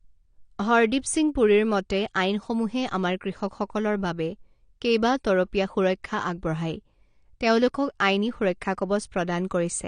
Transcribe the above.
হৰদ্বীপ সিং পুৰীৰ মতে আইনসমূহে আমাৰ কৃষকসকলৰ বাবে কেইবা তৰপীয়া সুৰক্ষা আগবঢ়াই তেওঁলোকক আইনী সুৰক্ষাকৱচ প্ৰদান কৰিছে